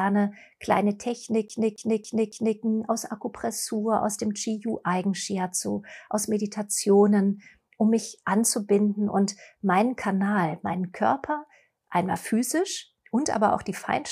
gerne kleine Techniken aus Akupressur, aus dem Chiyu Eigenshiatsu, aus Meditationen, um mich anzubinden und meinen Kanal, meinen Körper einmal physisch und aber auch die